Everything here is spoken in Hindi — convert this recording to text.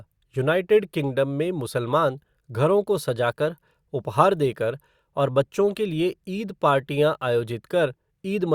यूनाइटेड किंगडम में मुसलमान, घरों को सजा कर, उपहार देकर और बच्चों के लिए ईद पार्टियाँ आयोजित कर, ईद